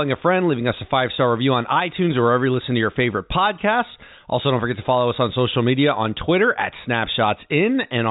a friend, leaving us a five star review on iTunes or wherever you listen to your favorite podcasts. Also, don't forget to follow us on social media on Twitter at Snapshots In and